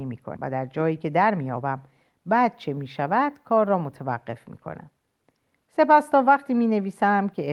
می کنم و در جایی که در آبم بعد چه می شود کار را متوقف می کنم. سپس تا وقتی می نویسم که